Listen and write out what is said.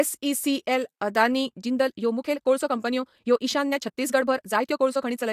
SECL, Adani, Jindal ह्यो मुखेल कोळसो कंपन्यो ह्यो ईशान्य छत्तीसगडभर जायत्यो कोळसो खणी चलयतात.